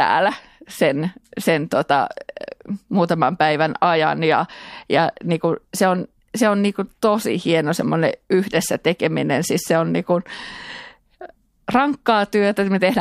täällä sen, sen tota, muutaman päivän ajan. Ja, ja niin kuin se on, se on niin kuin tosi hieno semmoinen yhdessä tekeminen. Siis se on niin kuin, rankkaa työtä, me tehdään